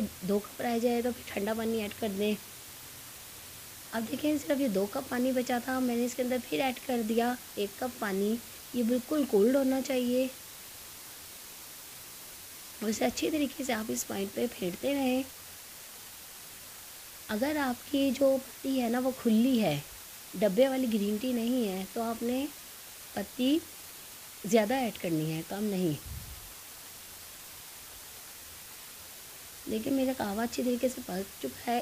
दो कप रह जाए तो फिर ठंडा पानी ऐड कर दें अब देखें सिर्फ ये दो कप पानी बचा था मैंने इसके अंदर फिर ऐड कर दिया एक कप पानी ये बिल्कुल कोल्ड होना चाहिए और इसे अच्छी तरीके से आप इस पॉइंट पे फेंटते रहें अगर आपकी जो पत्ती है ना वो खुली है डब्बे वाली ग्रीन टी नहीं है तो आपने पत्ती ज़्यादा ऐड करनी है कम नहीं देखिए मेरा कहावा अच्छी तरीके से पक चुका है